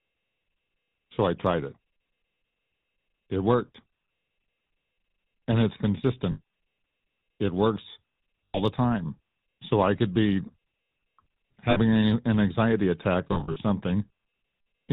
so I tried it. It worked. And it's consistent. It works the time. So I could be having a, an anxiety attack over something.